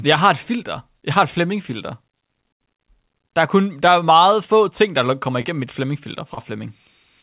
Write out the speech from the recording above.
Jeg har et filter. Jeg har et Flemming-filter. Der er, kun, der er meget få ting, der kommer igennem mit Flemming-filter fra Flemming.